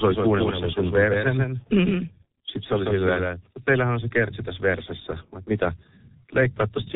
kun se oli kuunnellut sen sun versen, mm. sitten se oli silleen, että no teillähän on se kertsi tässä versessä. Mä, että mitä? Leikkaa tuosta